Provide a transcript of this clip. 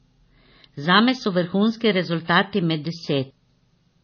Zame so vrhunski rezultati med deset.